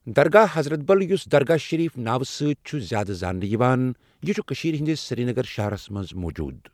درگاه Hazratbal یُس دَرگاہ شریٖف ناوٕ سۭتی چُھ زیادٕ زانٛنہٕ یِوان، یہِ چُھ کٔشیٖر ہٕنٛدس سِریٖنَگر شَہرَس منٛز موٗجوٗد